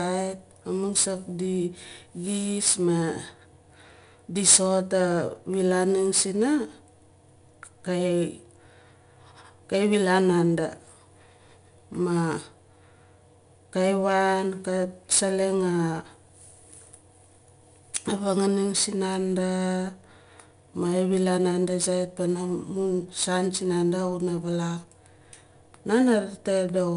zait ma amun saak di giis ma di soxot a wilaaning sina xa wilaan nanda. Ma ka wan kat selang aa vanganang sinanda ma xa wilaan naanda saait pana mun saan sinanda xuna vaalak naan a raate doxo